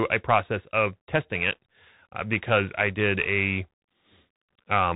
a process of testing it uh, because I did a um,